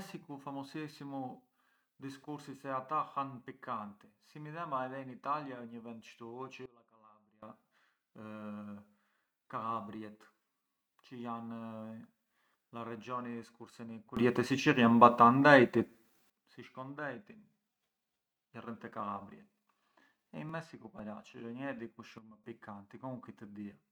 Messicu ë famosissimu diskursi se ata han pikanti, si midhema edhe in Italia ë një vend shtu çë ë la Calabria, Kallabriet, çë jan la regioni skurseni kur je te Siçillja mbatan dejtit, si shkon dejtin jarrën te Kallabriet. E in Mesiku paraç, ngë e di kush ë më pikanti, comunqui të dia.